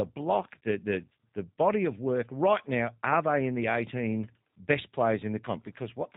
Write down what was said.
block, the, the, the body of work right now, are they in the 18 best players in the comp? Because what